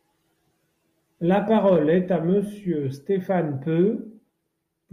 La parole est à Monsieur Stéphane Peu,